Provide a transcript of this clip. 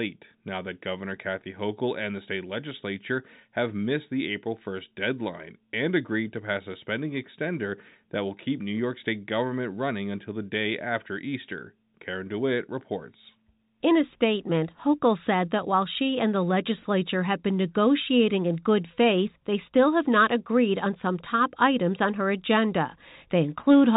late now that Governor Kathy Hochul and the state legislature have missed the April 1st deadline and agreed to pass a spending extender that will keep New York State government running until the day after Easter. Karen DeWitt reports. In a statement, Hochul said that while she and the legislature have been negotiating in good faith, they still have not agreed on some top items on her agenda. They include